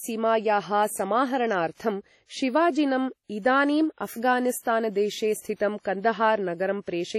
वायव्यसीमायाः समाहरणार्थं, शिवाजिनम्, इदानीं अऴ्घानिस्तानदेशे स्थितं कन्दहार् नगरं प्रेषयितुं